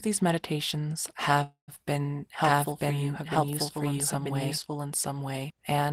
these meditations have been helpful for you, have been useful in some way. And